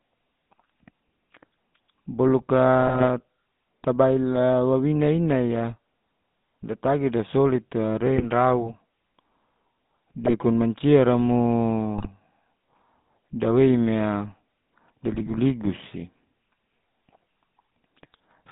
boluk a tabail a wawina i nai a datagi dasolit a rein rau dekun mancia ra mooo dawei me a daligus ligus si.